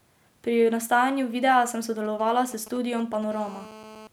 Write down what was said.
Pri nastajanju videa sem sodelovala s Studiom Panorama.